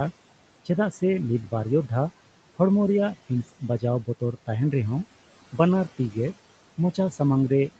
ᱪᱮᱫᱟᱜ ᱥᱮ ᱢᱤᱫ ᱵᱟᱨ ᱡᱚᱫᱽᱦᱟ ᱦᱚᱲᱢᱚ ᱨᱮᱭᱟᱜ ᱦᱤᱸᱥ ᱵᱟᱡᱟᱣ ᱵᱚᱛᱚᱨ ᱛᱟᱦᱮᱸᱱ ᱨᱮᱦᱚᱸ ᱵᱟᱱᱟᱨ ᱛᱤᱜᱮ ᱢᱚᱪᱟ ᱥᱟᱢᱟᱝ ᱨᱮ